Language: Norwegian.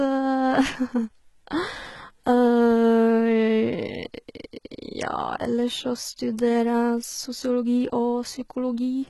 Ja, ellers så studerer jeg sosiologi og psykologi.